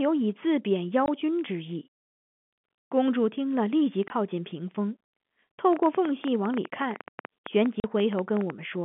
有以自贬妖君之意。公主听了，立即靠近屏风，透过缝隙往里看，旋即回头跟我们说